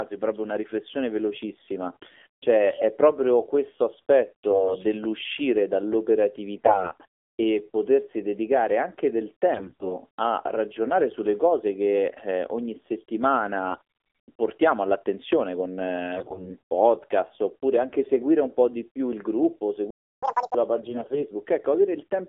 proprio una riflessione velocissima. Cioè, è proprio questo aspetto dell'uscire dall'operatività e potersi dedicare anche del tempo a ragionare sulle cose che eh, ogni settimana portiamo all'attenzione con, eh, con, il podcast oppure anche seguire un po' di più il gruppo, seguire un po' di più la pagina Facebook, ecco, avere il tempo